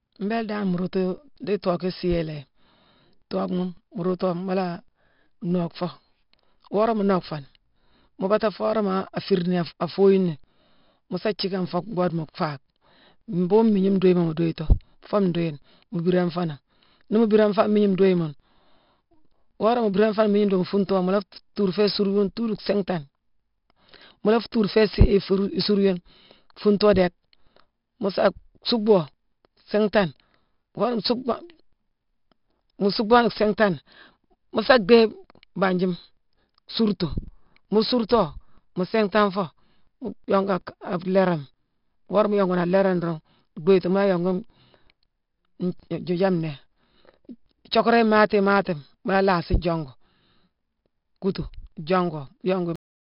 Mbéélé dan mu roogtu ndii tookh ki isii yéé léé, tookhma mu roogtoo, mu laa nocke foo. Worama mu nock fooni, mu bata foo woramaa afirni afuuyini, mu sa thiickame foo bhoode mu faakh. Mbhuughune mmiigne nduyima mu duyitu foo nduyine, mu biirangh foo nangh. Nii mu biirangh foo an mmiigne nduyi muune, worama mu birangh fooni an mmiigne duyi, mu fuungh too, mu la-fu-tuu foo isuur yune tuudu siinghtane. Mu la tuur foo-isii-fii-isuur yune fuuntoo déck, mu sa suukcboo siinghtane. Worama mu suukcboo-mu suuckboo ni siinghtane, mu sa dhéye baanthiima suurtu. Mu suurtoo, mu siinghtangh foo, mu yongu-a-ka-a-fu-léérama. Woorama mu yongu ni a léérane ruune dhuyitu, mu la yongu-n-joojame nnéé-ithiockarane imaati imaatima mu laasi yongu, kuutu yongu. Mu yongu yi